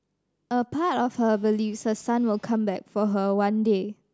a part of her believes her son will come back for her one day